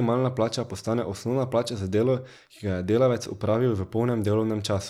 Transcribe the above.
minimalna plača postane osnovna plača za delo, ki ga je delavec opravil v polnem delovnem času.